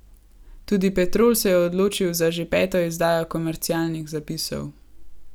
Tudi Petrol se je odločil za že peto izdajo komercialnih zapisov.